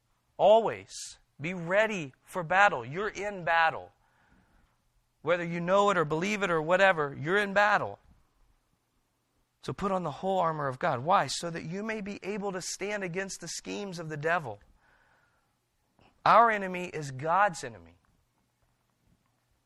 always. Be ready for battle. You're in battle. Whether you know it or believe it or whatever, you're in battle. So put on the whole armor of God. Why? So that you may be able to stand against the schemes of the devil. Our enemy is God's enemy,